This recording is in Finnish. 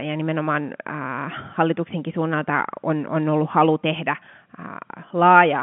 ja nimenomaan äh, hallituksenkin suunnalta on, on ollut halu tehdä äh,